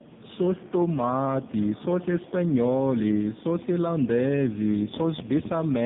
Sôs tômaty, sôs espagnoly, sôs hollandaizy, sôsy